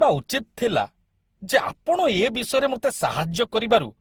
ଉଚିତ ଥିଲା ଯେ ଆପଣ ଏ ବିଷୟରେ ମୋତେ ସାହାଯ୍ୟ କରିବାରୁ